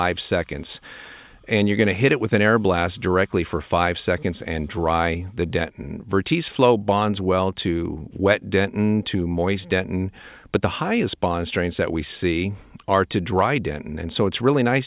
seconds and you're going to hit it with an air blast directly for five seconds and dry the dentin. Vertise Flow bonds well to wet dentin, to moist dentin, but the highest bond strengths that we see are to dry dentin. And so it's really nice